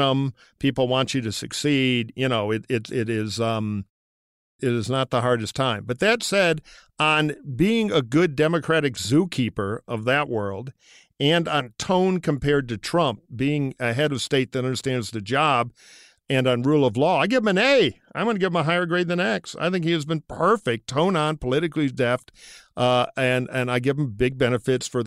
People want you to succeed. You know, it, it, it is, um, it is not the hardest time. But that said, on being a good Democratic zookeeper of that world and on tone compared to Trump being a head of state that understands the job, and on rule of law. I give him an A. I'm going to give him a higher grade than Axe. I think he has been perfect, tone on, politically deft, uh, and and I give him big benefits for